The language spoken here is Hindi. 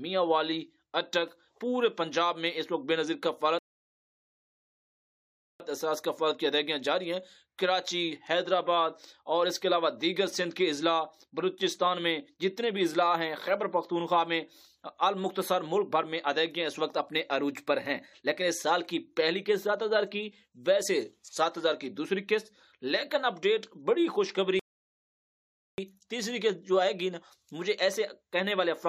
मियाँ वाली अब तक पूरे पंजाब में इस वक्त बेनज़ीर कफालत एहसास कफालत की अदायगियाँ जारी हैं कराची हैदराबाद और इसके अलावा दीगर सिंध के अजला बलूचिस्तान में जितने भी अजला हैं खैबर पख्तूनख्वा में अलमुख्तसर मुल्क भर में अदायगियाँ इस वक्त अपने अरूज पर हैं लेकिन इस साल की पहली किस्त सात हज़ार की वैसे सात हज़ार की दूसरी किस्त लेकिन अपडेट बड़ी खुशखबरी तीसरी किस्त जो आएगी ना मुझे ऐसे कहने वाले अफराद